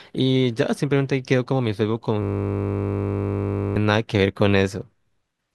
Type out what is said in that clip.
Y ya simplemente quedo como mi Facebook con tienen nada que ver con eso.